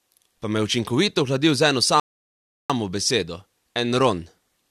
Pa me je učinkovito ohladil z eno samo besedo: "Enron".